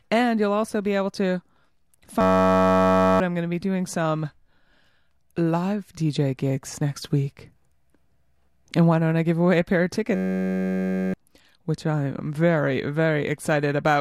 And you'll also be able to find I'm going to be doing some live DJ gigs next week. And why don't I give away a pair of tickets which I am very, very excited about.